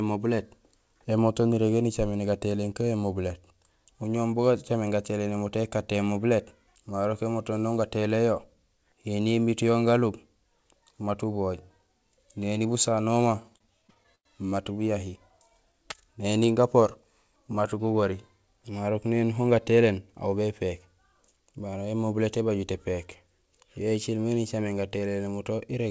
émobilét, émoto nirégé nicaméné gatéhiléén que émobilét uñowoom bugacaméén gatéhiléén émoto ikaat to émobilét marok émoto éni on gatéhiléén yo éni émiit yon galub mat ubooj néni busaha nooma mat bujahi néni gapoor mat gugori marok néni hon gatéhiléén aw bépéék baré émobilét ébajut épéék yo écimé nicaméén gatéhiléén émoto irég